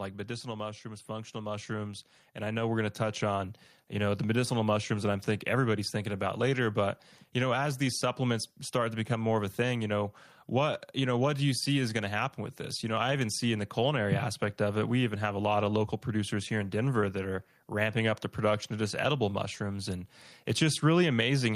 like medicinal mushrooms, functional mushrooms, and I know we're going to touch on you know the medicinal mushrooms that I'm think everybody's thinking about later, but you know as these supplements start to become more of a thing, you know what you know what do you see is going to happen with this? You know, I even see in the culinary mm-hmm. aspect of it, we even have a lot of local producers here in Denver that are ramping up the production of just edible mushrooms, and it's just really amazing